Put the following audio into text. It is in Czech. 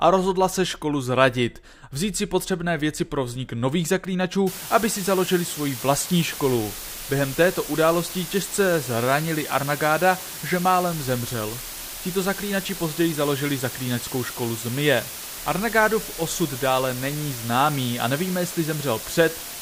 a rozhodla se školu zradit. Vzít si potřebné věci pro vznik nových zaklínačů, aby si založili svoji vlastní školu. Během této události těžce zranili Arnagáda, že málem zemřel. Tito zaklínači později založili zaklínačskou školu Zmije. Arnagádův osud dále není známý a nevíme, jestli zemřel před,